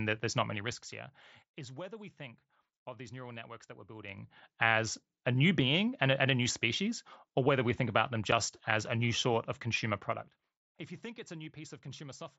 that there's not many risks here is whether we think of these neural networks that we're building as a new being and a, and a new species or whether we think about them just as a new sort of consumer product if you think it's a new piece of consumer software,